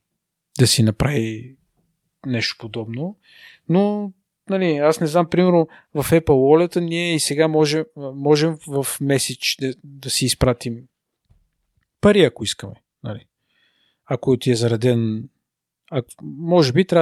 да си направи нещо подобно. Но нали, аз не знам, примерно в Apple Wallet ние и сега можем, можем в месеч да, да си изпратим пари, ако искаме. Нали ако ти е зареден. Ако, може би трябва